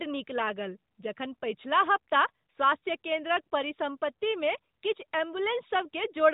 नीक लागल जखन पछिला हप्ता स्वास्थ्य केंद्रक परिसम्पत्ति मे किछु एम्बुलेंस सब केँ